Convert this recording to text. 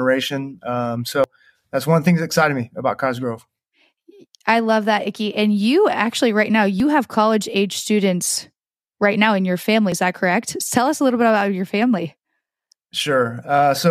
generation. Um, so that's one of the things that excited me about Cottage Grove. I love that, Ikki. And you actually, right now, you have college age students right now in your family. Is that correct? Tell us a little bit about your family. Sure. Uh, so